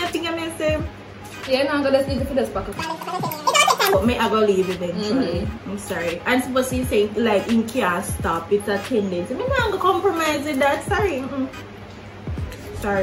I think I'm say, yeah, no, I'm gonna leave it for this pocket ball later because I tell you. It's gonna take time, but me, I gonna leave eventually. Mm -hmm. I'm sorry. I'm supposed to say, like, in can't stop. It's a tendency. Me, I'm gonna compromise with that. Sorry. Mm Sorry.